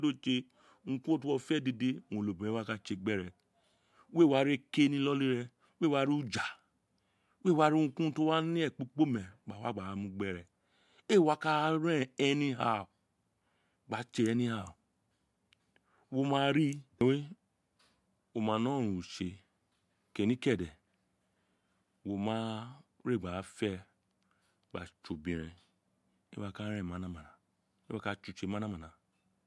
ma fé gegi owun onobiren we wa ka tse gbe re we wa ri eke ní iloli re we wa ri uja we wa ri urun kurun ti o wa ne ekpi kpome gba wa gba mu gbere ee wa ka ren gba tse wo ma ri we o ma ne oronron utse keni kede wo ma re gba fe gba tse obiren ee wa ka ren gba tse mana mana were gba tse utse mana mana